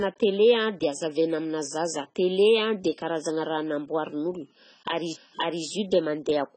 télé a dia hazavaina aminà zaza, télé a dia karazagna raha namboarin'olona, ary izy io dia mandeha